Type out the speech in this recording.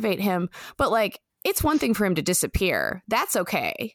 him. But like it's one thing for him to disappear. That's okay.